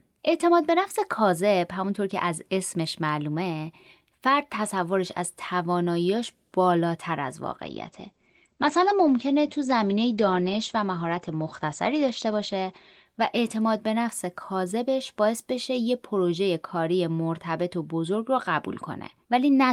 اعتماد به نفس کاذب همونطور که از اسمش معلومه، فرد تصورش از تواناییش بالاتر از واقعیته. مثلا ممکنه تو زمینه دانش و مهارت مختصری داشته باشه و اعتماد به نفس کاذبش باعث بشه یه پروژه کاری مرتبط و بزرگ رو قبول کنه ولی